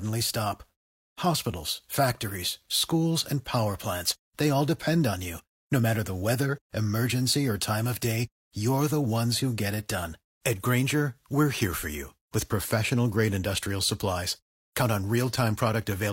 suddenly stop. Hospitals, factories, schools, and power plants, they all depend on you. No matter the weather, emergency, or time of day, you're the ones who get it done. At Grainger, we're here for you with professional grade industrial supplies. Count on real time product